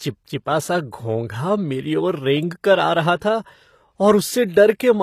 चिपचिपा सा घोंघा मेरी ओर रेंग कर आ रहा था और उससे डर के